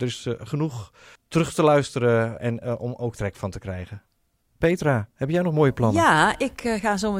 is genoeg terug te luisteren en om ook trek van te krijgen. Petra, heb jij nog mooie plannen? Ja, ik eh, ga zo